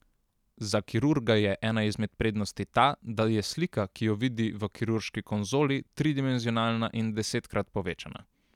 Za kirurga je ena izmed prednosti ta, da je slika, ki jo vidi v kirurški konzoli, tridimenzionalna in desetkrat povečana.